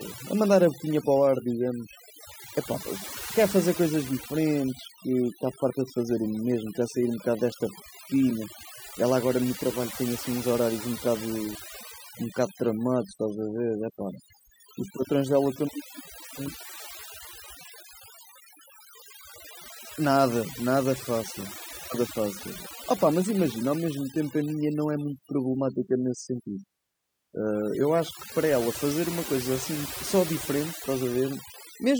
a mandar a boquinha para o ar, digamos. É pá, pá, que quer fazer coisas diferentes, que está farta de fazer o mesmo, quer sair um bocado desta rotina. Ela agora no trabalho tem assim uns horários um bocado, um bocado tramados, estás a ver? É pá. os patrões dela estão Nada, nada fácil. Nada fácil. Opa, mas imagina, ao mesmo tempo a minha não é muito problemática nesse sentido. Ah, eu acho que para ela fazer uma coisa assim, só diferente, estás a ver? Mesmo